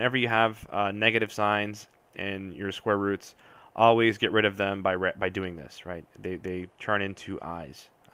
whenever you have uh, negative signs in your square roots, always get rid of them by by doing this, right? They, they turn into i's. Uh,